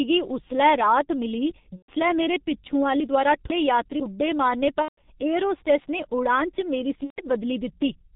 मिगी उसलै राह्त मिली जिसलै मेरे पिच्छूं आह्ले यात्री द्वारा ठुड्डे मारने एयर होस्टस ने उड़ान च मेरी बदली दित्ती।